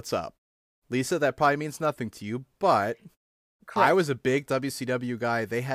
What's up? Lisa, that probably means nothing to you, but Correct. I was a big WCW guy. They had